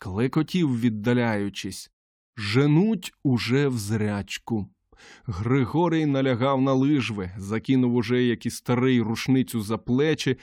клекотів, віддаляючись. Женуть уже в зрячку. Григорій налягав на лижви, закинув уже, як і старий рушницю за плечі,